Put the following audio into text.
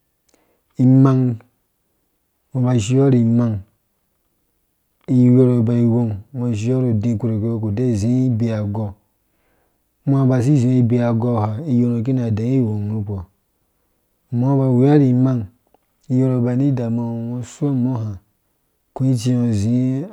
imang ungo uba ushia ri imang iyorhgo iba ighong ungo ushio ru udi kpurkpi ku dee uzi ibee agou ha iyorngo ki dɛɛ ighɔng rukpɔ ama ungo ba wea ni imang iyorhgɔ ba ni idama ungo, ungo utsu mɔ ha uku itsingo uzi